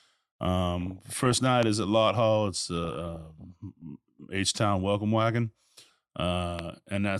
Um, first night is at Lot Hall. It's uh, um, H Town Welcome Wagon, uh, and that's